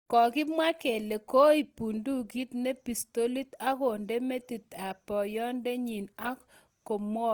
Kokimwa kele koib bundukit ne pistolit , ak kondee metit ab poyondenyin ak komuok